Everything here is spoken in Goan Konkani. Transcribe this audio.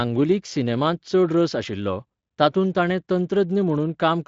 गांगुलीक सिनेमांत चड रस आशिल्लो, तातूंत ताणें तंत्रज्ञ म्हणून काम